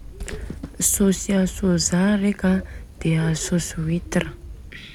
Saosy sôza reka an de saosy huitre.